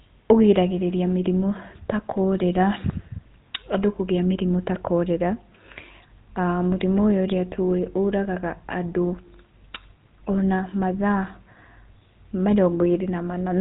ũgiragĩrĩria mĩrimũ ta chorela, andũ kũgĩa mĩrimũ ta cholera. Mũrimũ ũyũ ũrĩa tũĩ ũragaga andũ ona mathaa mĩrongo ĩrĩ na mana